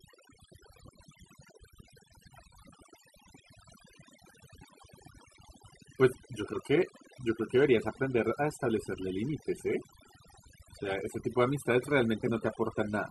Pues yo creo que, yo creo que deberías aprender a establecerle límites, ¿eh? O sea, ese tipo de amistades realmente no te aportan nada,